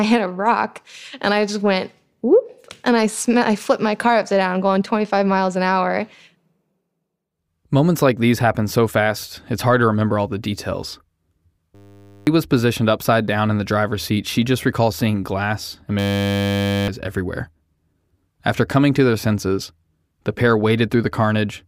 hit a rock, and I just went whoop, and I sm- I flipped my car upside down, going 25 miles an hour. Moments like these happen so fast, it's hard to remember all the details. was positioned upside down in the driver's seat, she just recalls seeing glass and fries everywhere. After coming to their senses, the pair waded through the carnage